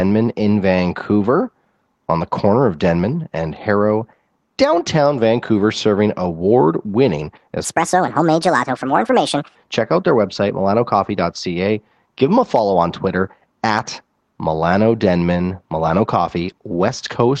Denman in Vancouver, on the corner of Denman and Haro, downtown Vancouver, serving award winning espresso and homemade gelato. For more information, check out their website, milanocoffee.ca. Give them a follow on Twitter at Milano Denman, Milano Coffee, West Coast